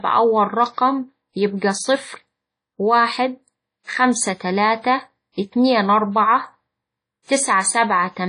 بأول رقم يبقا: صفر واحد خمسة تلاتة اتنين أربعة تسعة سبعة